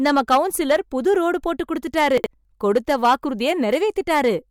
நம்ம கவுன்சிலர் புது ரோடு போட்டு குடுத்துட்டாரு, கொடுத்த வாக்குறுதியை நிறைவேத்தீட்டாரு.